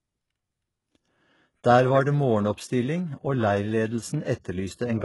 Der var det morgenoppstilling, og leirledelsen etterlyste en